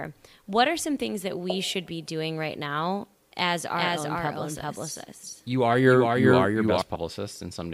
What are some things that we should be doing right now as our own publicists? You are your you are your best publicist in some